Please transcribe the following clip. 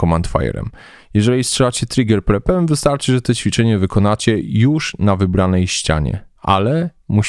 command firem. Jeżeli strzelacie trigger prepem, wystarczy, że to ćwiczenie wykonacie już na wybranej ścianie, ale